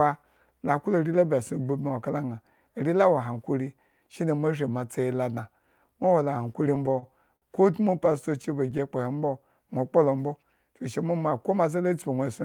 ari la wo la hankuri mbo, ko utmu pastoci ba gi ekpo he mbo nwo kpo lo mbo chuku shi akwai maʒe la tsibi nwo